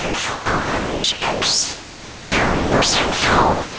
racial issues.